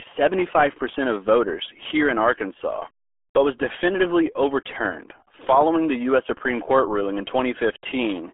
75% of voters here in Arkansas, but was definitively overturned following the U.S. Supreme Court ruling in 2015